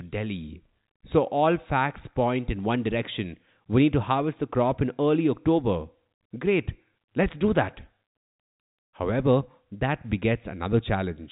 Delhi. So all facts point in one direction. We need to harvest the crop in early October. Great, let's do that. However, that begets another challenge.